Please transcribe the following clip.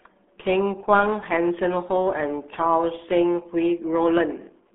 Ken Kwek Hanson Ho and Chow Sau Hai Roland